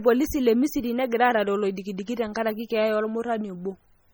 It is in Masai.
polisi le misiri negira arare olodikidiki tenkaraki keya omurani obo.